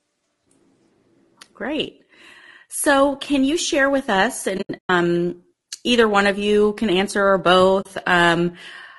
Great. So, can you share with us, and um, either one of you can answer or both, um,